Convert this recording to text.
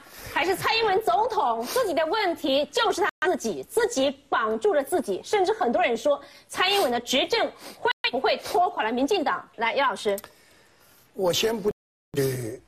还是蔡英文总统自己的问题就是他自己自己绑住了自己？甚至很多人说蔡英文的执政会不会拖垮了民进党？来，叶老师，我先不去，